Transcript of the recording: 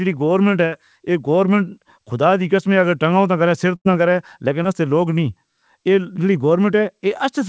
گورنمنٹ ہے۔ یے گورنمنٹ خدا دی قسم اگر کرں سرتنا کرں، لیکن ہم سے لوگ نہیں۔ یے گورنمنٹ ہے۔ یے حیرت